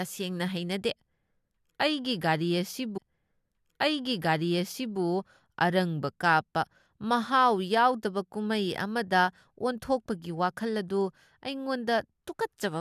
ꯇꯁꯦꯡꯅ ꯍꯩꯅꯗꯦ꯫ ꯑꯩꯒꯤ ꯒꯥꯔꯤ ꯑꯁꯤꯕꯨ ꯑꯔꯪꯕ ꯀꯥꯞꯄ, ꯃꯍꯥꯎ ꯌꯥꯎꯗꯕ ꯀꯨꯝꯍꯩ ꯑꯃꯗ ꯑꯣꯟꯊꯣꯛꯄꯒꯤ ꯋꯥꯈꯜ ꯑꯗꯨ ꯑꯩꯉꯣꯟꯗ ꯇꯨꯀꯠꯆꯕ